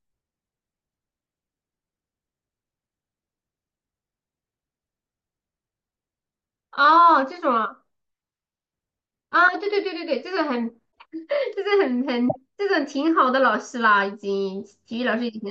哦，这种啊，啊，对对对对对，这种很这是很很这种挺好的老师啦，已经体育老师已经